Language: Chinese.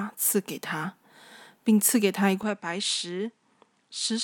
赐给他，并赐给他一块白石，石